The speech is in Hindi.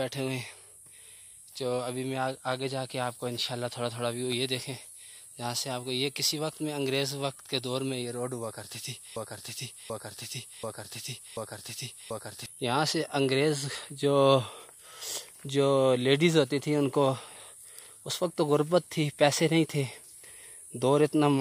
बैठे हुए हैं जो अभी मैं आ, आगे जाके आपको इन थोड़ा थोड़ा व्यू ये देखें जहाँ से आपको ये किसी वक्त में अंग्रेज़ वक्त के दौर में ये रोड हुआ करती थी यहाँ से अंग्रेज़ जो जो लेडीज़ होती थी उनको उस वक्त तो गुर्बत थी पैसे नहीं थे दौर इतना